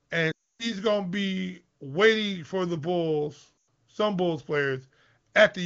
And going to be waiting for the Bulls, some Bulls players, at the